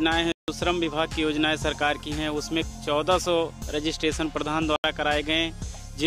योजनाएं हैं जो श्रम विभाग की योजनाएं सरकार की हैं उसमें 1400 रजिस्ट्रेशन प्रधान द्वारा कराए गए